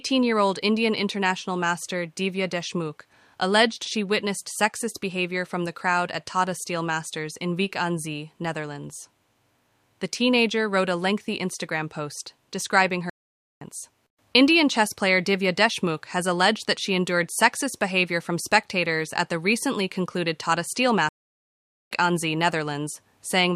18 year old Indian international master Divya Deshmukh alleged she witnessed sexist behavior from the crowd at Tata Steel Masters in Wijk aan Netherlands. The teenager wrote a lengthy Instagram post describing her experience. Indian chess player Divya Deshmukh has alleged that she endured sexist behavior from spectators at the recently concluded Tata Steel Masters aan Netherlands, saying